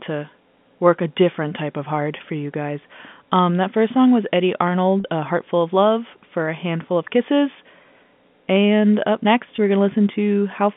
to work a different type of hard for you guys. Um, that first song was Eddy Arnold, A Heartful of Love for a Handful of Kisses. And up next, we're going to listen to How